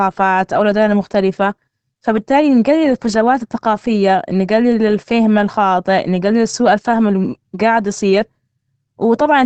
الثقافات او الأديان المختلفه فبالتالى نجلل الفجوات الثقافية، نجلل الفهم الخاطئ، نجلل سوء الفهم ال جاعد يصير وطبعا